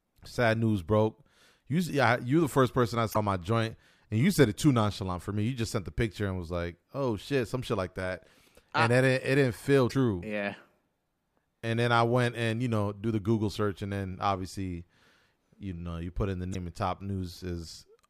sad news broke. You, yeah, you the first person I on my joint, and you said it too nonchalant for me. You just sent the picture and was like, "Oh shit, some shit like that." and I, it didn't, it didn't feel true. Yeah. And then I went and you know do the Google search, and then obviously, you know, you put in the name and top news is